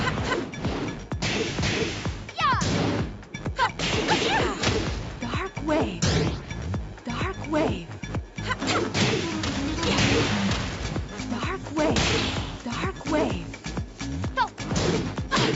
Dark wave. Dark wave.